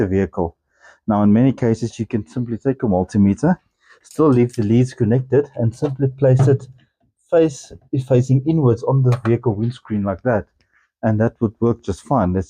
the vehicle. Now, in many cases, you can simply take a multimeter, still leave the leads connected, and simply place it face facing inwards on the vehicle windscreen like that. And that would work just fine.